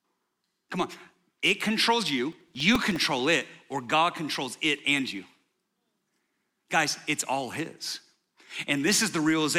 Come on, it controls you, you control it, or God controls it and you. Guys, it's all His. And this is the realization.